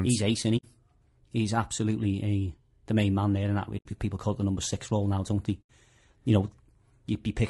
He's ace, isn't he? He's absolutely a, uh, the main man there, and that people call it the number six role now, don't they? You know, you'd be picking